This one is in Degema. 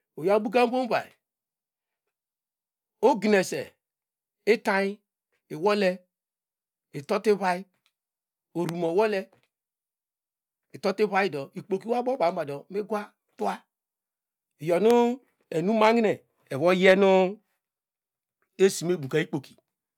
iyabukan won iway ugnese itany iwole itote ivay orumo owole itode uvaydo ikpoki wo abonu bando nugwa twa iyono inimahine evo yen esinu me buka ikpoki